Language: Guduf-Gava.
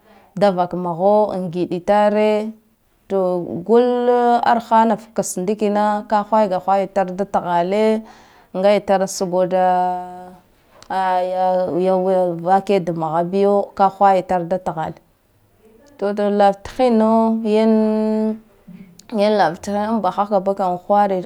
da vak mho an giɗa itare to gul arhamat kse ndikina ka hwaiga hwayi tare da thale nga itare sugo da aya vake da mho biyo ka hwaya tar da thale, to lava thinna yan yan lava tsnahabahaha